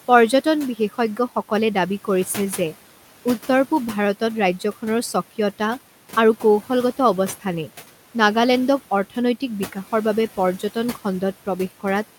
পৰ্যটন বিশেষজ্ঞসকলে দাবী কৰিছে যে উত্তৰ পূব ভাৰতত ৰাজ্যখনৰ স্বকীয়তা আৰু কৌশলগত অৱস্থানে নাগালেণ্ডক অৰ্থনৈতিক বিকাশৰ বাবে পৰ্যটন খণ্ডত প্ৰৱেশ কৰাত